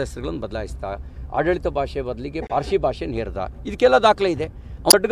ಹೆಸರುಗಳನ್ನು ಬದಲಾಯಿಸ್ತಾ ಆಡಳಿತ ಭಾಷೆ ಬದಲಿಗೆ ಪಾರ್ಸಿ ಭಾಷೆ ನೇರದ ಇದಕ್ಕೆಲ್ಲ ದಾಖಲೆ ಇದೆ ಖಡ್ಗದ